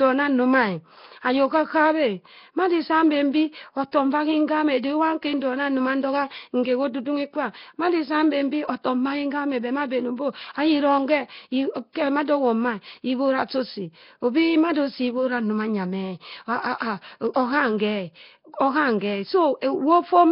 ndona nnoma e ayok khakhabke madi isa mben bii otok nwa khi nham eh, mada inka ndona ndona nghe kho odudunghi kwam. Ma disa mben bii afom nwa khihame beh ma benum ah ayi vonghe. Mada owop me, ipora sa osii. Obi mada osi ipora ndo manya meh okham